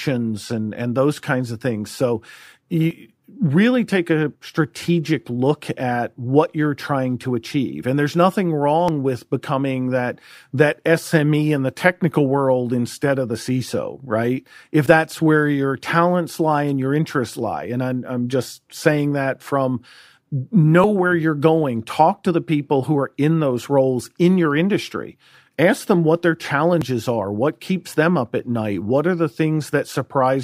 and and those kinds of things. So. You, really take a strategic look at what you're trying to achieve and there's nothing wrong with becoming that that SME in the technical world instead of the CISO right if that's where your talents lie and your interests lie and I'm I'm just saying that from know where you're going talk to the people who are in those roles in your industry ask them what their challenges are, what keeps them up at night, what are the things that surprised